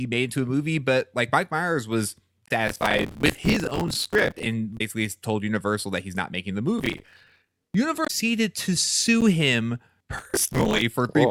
made into a movie, but like Mike Myers was dissatisfied with his own script and basically told Universal that he's not making the movie. Universal proceeded to sue him personally for